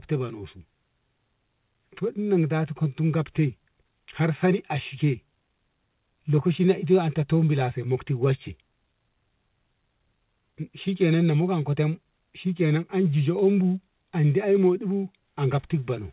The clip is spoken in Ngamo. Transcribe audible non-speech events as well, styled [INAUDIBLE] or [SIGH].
bana su bu gata kon tum gofte har soni ashike ita tombla se [UNINTELLIGIBLE] du wecce shi ke nan an ji oh umbu a gabti bono